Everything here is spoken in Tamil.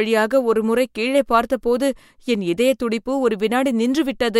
வழியாக ஒரு முறை கீழே பார்த்தபோது, என் இதய துடிப்பு ஒரு வினாடி நின்று விட்டது